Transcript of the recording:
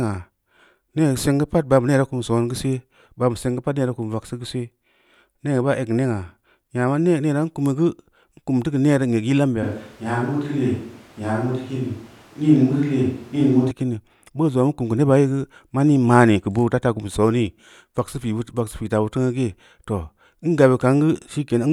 nne’a nne sengu pa’at ba’an songu sé ban sengu pa’at da kum vaksu gu’u sé se néá ba eŋ ne’á ntyam nea ne’anda kumi nyagu mutu le’ nyagu mutu kuni nin mutu le nin mutu kini boo zong nni mutu le’ nin mutu kini boo zong nin kum ku neba yegu mani ma’ani ku bota ba kun ta ku sone’, vaksu pi bu ten vaksu pi ba tegnhi ge’ toh nngan kan gu shikenan